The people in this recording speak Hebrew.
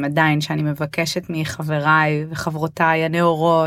עדיין שאני מבקשת מחבריי וחברותיי הנאורות